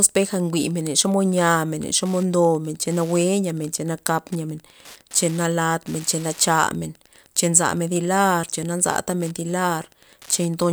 espeja jwi'men len xomod nyamen len xomod ndomen cha nawue nyamen cha nakap nyamen cha nalatmen cha nachamen cha nzamen thi lar cha na nzatamen thi lar cha ndo